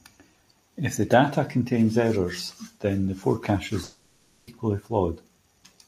If the data contains errors, then the forecast equally flawed.